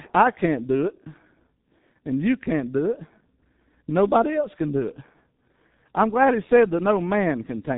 I can't do it, and you can't do it. Nobody else can do it. I'm glad he said that no man can tame